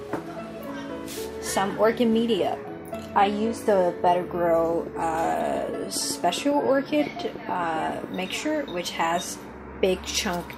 some orchid media. I use the Better-Gro uh, special orchid uh, mixture which has big chunks